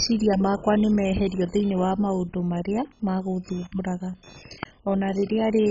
meciria makwa nĩ meherio thĩinĩ wa maũndũ marĩa magũthumbũraga. Ona rĩrĩa